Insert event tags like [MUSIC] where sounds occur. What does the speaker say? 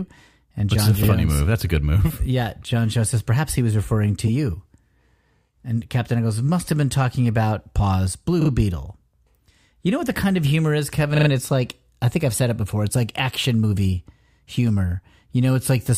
And John Which a Jones, funny move. That's a good move. [LAUGHS] Yeah, John Jones says perhaps he was referring to you. And Captain goes must have been talking about pause Blue Beetle. You know what the kind of humor is, Kevin? It's like I think I've said it before. It's like action movie humor. You know, it's like the